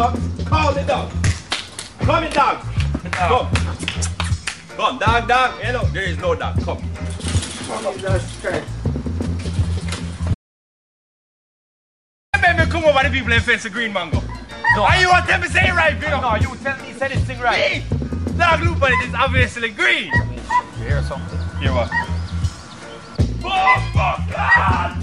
Call the dog. Come in, dog. Come. Come, dog, dog. Hello. There is no dog. Come. Come. Jesus you make me come over the people and fence a green mango? No. Are you want to tell me say it right, Vino? No, you tell me say this thing right. Me? Dog, look at It's obviously green. You hear something? Hear what? Oh fuck! God! Ah,